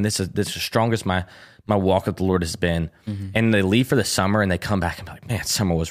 this is this is the strongest my my walk with the Lord has been, mm-hmm. and they leave for the summer and they come back and be like, man, summer was